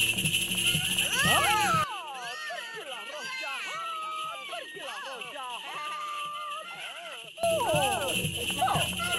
Ah, pergilah roh jahat, pergilah roh jahat.